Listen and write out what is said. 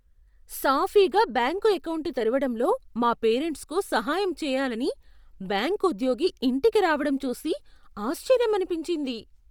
సాఫీగా bank account తెరవడంలో మా పేరెంట్స్కు సహాయం చేయాలని బ్యాంకు ఉద్యోగి ఇంటికి రావడం చూసి ఆశ్చర్యమనిపించింది.